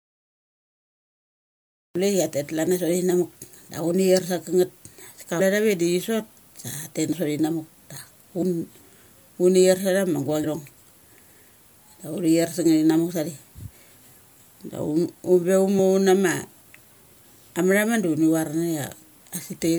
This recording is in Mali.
chule chiater chalan na sot inamuk. Da uni char sa kangeth. Daka chule tha ve da thi sot. sa tha tet na so inamuk. Dak un, uni char sa tha ma guang ithong. Uthi char sungngeth ia a muk sa te. Da un, unbe unmuoma am ma thamun da uni var nanaia asik tai